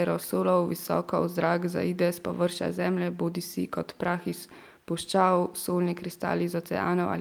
aerosolov visoko v zrak zaide s površja Zemlje, bodisi kot prah iz puščav, solni kristali iz oceanov